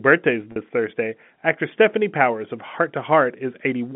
birthdays this Thursday, actress Stefanie Powers of Hart to Hart is 81,